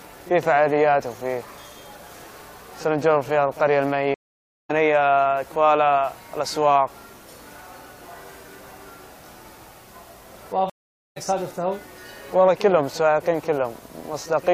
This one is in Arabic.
في فعاليات وفي سلنجور فيها القرية المائية وهني كوالا الأسواق وافضل صادفته؟ والله كلهم السائقين كلهم مصداقيه